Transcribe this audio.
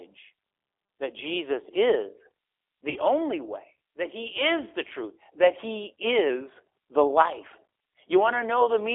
that Jesus is the only way, that he is the truth, that he is the life. You want to know the